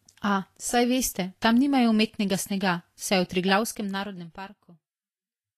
A, saj veste, tam nimajo umetnega snega, saj je v Triglavskem narodnem parku.